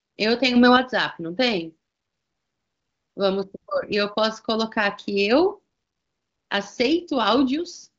Eu tenho meu WhatsApp, não tem? Vamos supor, e eu posso colocar que eu aceito áudios